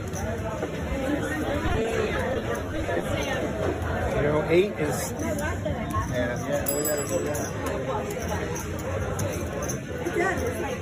eight is. You